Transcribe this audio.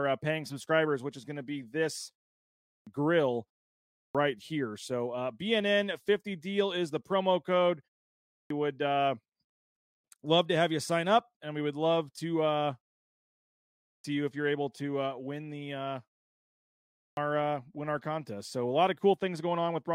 uh, paying subscribers, which is going to be this grill right here. So uh, BNN50 deal is the promo code, would uh, love to have you sign up, and we would love to uh, to you if you're able to uh, win the uh, our uh, win our contest. So a lot of cool things going on with